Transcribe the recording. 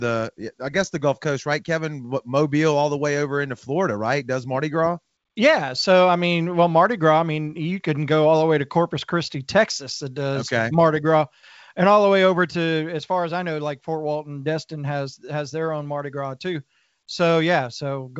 the, I guess the Gulf Coast, right, Kevin? What, Mobile all the way over into Florida, right? Does Mardi Gras? Yeah. So, I mean, well, Mardi Gras, I mean, you can go all the way to Corpus Christi, Texas that does okay. Mardi Gras and all the way over to as far as I know, like Fort Walton, Destin has has their own Mardi Gras too. So yeah, so